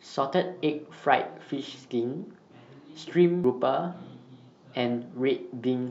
Salted Egg Fried Fish Skin Stream Grouper and Red Bean